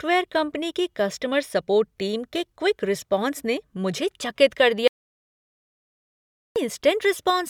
company की customer support team के quick response ने मुझे चकित कर दिया इन्सटेंट रेस्पॉन्स